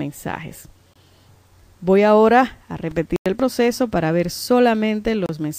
mensajes. Voy ahora a repetir el proceso para ver solamente los